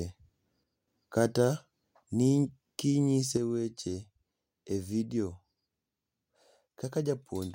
kata ni inyise weche e video. Kaka japuonjre